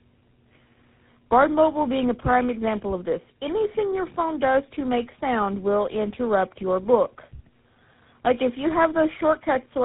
Bard Mobile being a prime example of this. Anything your phone does to make sound will interrupt your book. Like if you have those shortcuts to